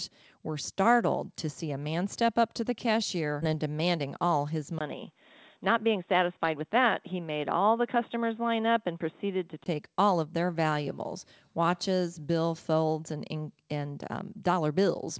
were startled to see a man step up to the cashier and demanding all his money. Not being satisfied with that, he made all the customers line up and proceeded to take all of their valuables watches, folds, and, and um, dollar bills,